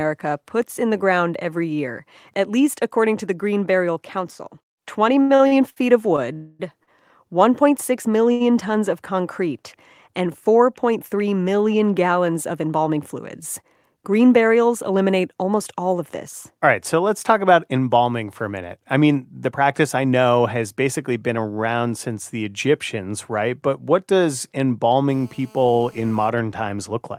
America puts in the ground every year, at least according to the Green Burial Council 20 million feet of wood, 1.6 million tons of concrete, and 4.3 million gallons of embalming fluids. Green burials eliminate almost all of this. All right, so let's talk about embalming for a minute. I mean, the practice I know has basically been around since the Egyptians, right? But what does embalming people in modern times look